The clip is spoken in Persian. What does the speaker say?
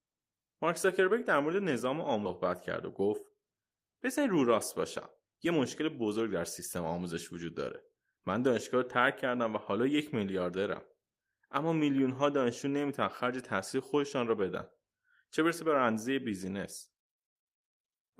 مارک زاکربرگ در مورد نظام آموزشی صحبت کرد و گفت بزنین رو راست باشم یه مشکل بزرگ در سیستم آموزش وجود داره من دانشگاه رو ترک کردم و حالا یک میلیاردرم اما میلیون ها دانشجو نمیتونن خرج تحصیل خودشان را بدن چه برسه به رنزی بیزینس